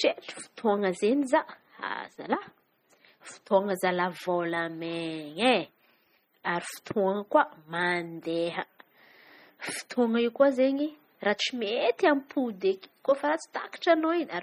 mieritreritry fotôan̈a izen̈y za a zalahy, fotôana zalahy volamen̈a e ary fotôa io koa mande. Fotôan̈a io koa izen̈y raha tsy mety ampody eky kô fa raha tsy takatrin̈a in̈y